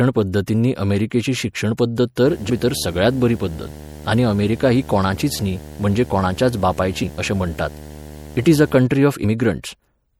पद्दतींनी अमेरिकेची शिक्षण पद्दत तर भितर सगळ्यांत बरी पद्दत, आनी अमेरिका ही कोणाचीच न्ही, म्हणजे कोणाच्याच बापायची अशें म्हणटात. It is a country of immigrants.